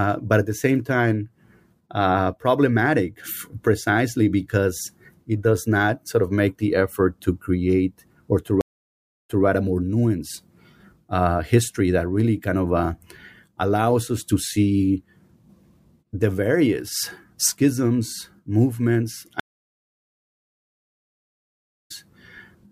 but at the same time uh, problematic, f- precisely because it does not sort of make the effort to create or to write a more nuanced uh, history that really kind of allows us to see the various schisms, movements,